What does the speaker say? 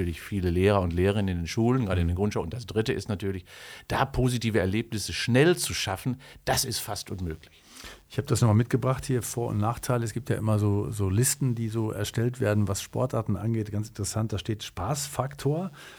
viele Lehrer und Lehrerinnen in den Schulen, gerade in den mhm. Grundschulen. Und das Dritte ist natürlich, da positive Erlebnisse schnell zu schaffen, das ist fast unmöglich. Ich habe das nochmal mitgebracht hier, Vor- und Nachteile. Es gibt ja immer so, so Listen, die so erstellt werden, was Sportarten angeht. Ganz interessant, da steht Spaßfaktor,